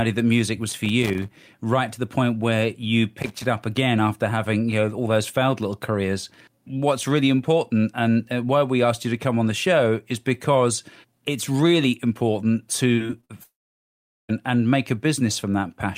that music was for you right to the point where you picked it up again after having you know all those failed little careers what's really important and uh, why we asked you to come on the show is because it's really important to and make a business from that